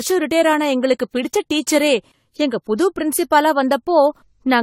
வருஷம் ரிடையர் ஆன எங்களுக்குப் பிடிச்ச டீச்சரே எங்க புது பிரின்சிபாலா வந்தப்போ நாங்க